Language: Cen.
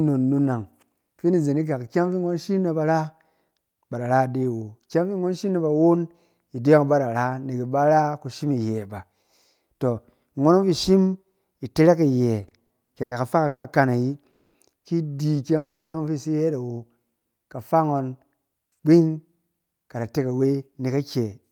nnon nnunang fi ni izen ikak ikyɛng fi nghɔn shim na bar a, ba dara ide awo, ikyɛng fi nghɔn shim na ba won ide yɔng iba da ra nek iba ra kushim iyɛ ba. To, nghɔn yɔng fi ishim itɛrɛk iyɛ ke kafa kakan ayɛ; ki idi ikyɛng dɔng fi ise yɛɛt awo kafa nghɔn gbing kada te kawe, nek a kyɛ?